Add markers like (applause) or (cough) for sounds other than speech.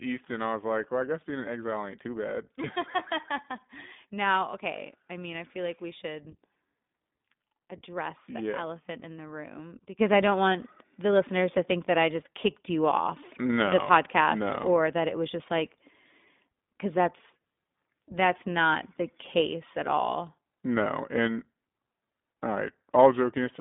Easton. I was like, "Well, I guess being an exile ain't too bad." (laughs) now, okay. I mean, I feel like we should address the yeah. elephant in the room because I don't want the listeners to think that I just kicked you off no, the podcast no. or that it was just like because that's that's not the case at all. No, and all right, all joking